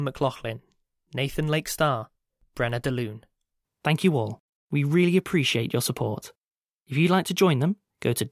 McLaughlin, Nathan Lake Star, Brenna DeLoon. Thank you all. We really appreciate your support. If you'd like to join them, go to